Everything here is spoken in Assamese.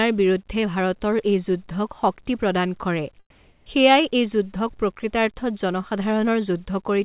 বিৰুদ্ধে ভাৰতৰ এই যুদ্ধক শক্তি প্ৰদান কৰে, সেয়াই এই যুদ্ধক প্ৰকৃতাৰ্থত জনসাধাৰণৰ যুদ্ধ কৰি